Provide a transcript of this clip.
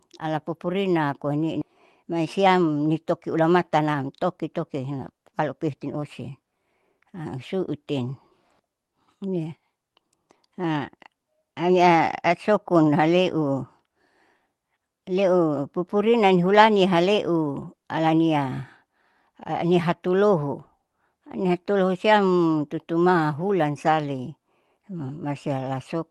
alapupurina koine masiam niroku ulamatanam toki toki kalo pehitin osi hasu'utin amia sokun haleu leu pupurina nihulani haleu alania alania hatuloho, alania hatuloho siam tutu mahulan sali ma masia lasokun,